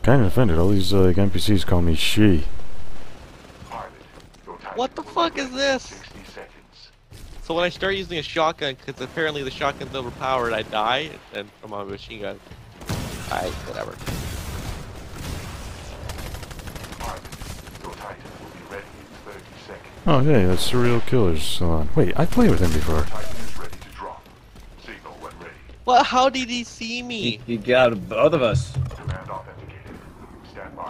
Kind of offended. All these uh, like NPCs call me she. What the fuck is this? So when I start using a shotgun, because apparently the shotgun's overpowered, I die, and from a machine gun. Alright, whatever. Oh, yeah, that's surreal Killers Salon. Wait, I played with him before. Well, how did he see me? He, he got both of us.